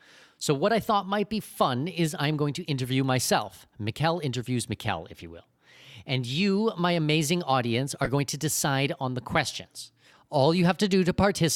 So, what I thought might be fun is I'm going to interview myself. Mikkel interviews Mikkel, if you will. And you, my amazing audience, are going to decide on the questions. All you have to do to participate